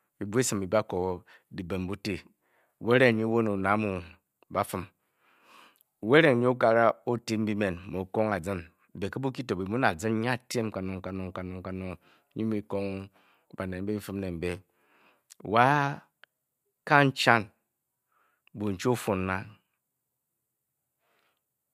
byi-bwa esin byi-bako dyi bem buti wa eringe nyi wo ne onet amu ba-fim wa eringe okakara oo-ti nyi emen. mu o-kong agin be ke bokyi to byi mu ne agin nyi atyem kanong kanong nyi byi mu byi kong bonet mbe byi-fim ne mbe wa, a nchan. banchi o-fwon a